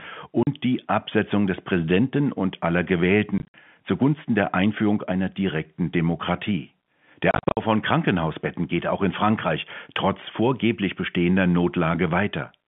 und die Absetzung des Präsidenten und aller Gewählten zugunsten der Einführung einer direkten Demokratie. Der Abbau von Krankenhausbetten geht auch in Frankreich trotz vorgeblich bestehender Notlage weiter.